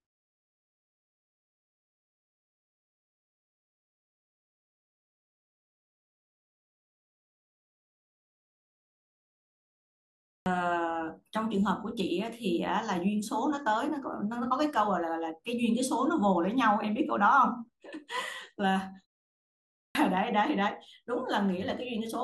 trong trường hợp của chị á, thì á, là duyên số nó tới nó có, nó, nó có cái câu là, là là cái duyên cái số nó vồ lấy nhau em biết câu đó không là đấy đấy đấy đúng là nghĩa là cái duyên cái số